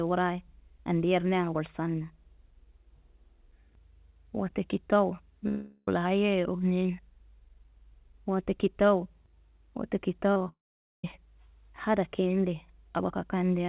wurayi andi yerna gulsanna. Wote kitawu bulayero ruwunin. Wote kitawu, wote kutawu hada keyende abakakandea